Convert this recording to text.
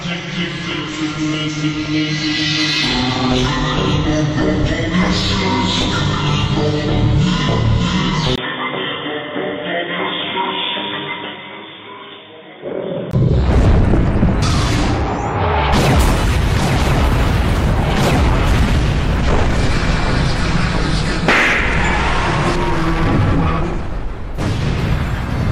ridiculous, the ridiculous.